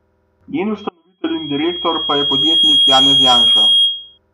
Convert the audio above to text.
Njen ustanovitelj in direktor pa je podjetnik Janez Janša.